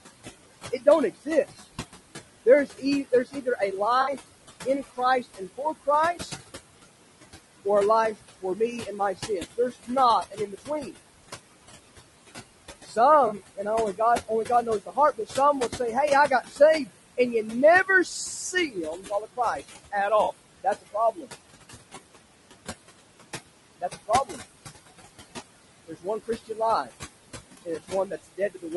It don't exist. There's, e- there's either a life in Christ and for Christ, or life for me and my sin. There's not an in between. Some, and only God, only God knows the heart, but some will say, Hey, I got saved, and you never see them follow Christ at all. That's a problem. That's a problem. There's one Christian life, and it's one that's dead to the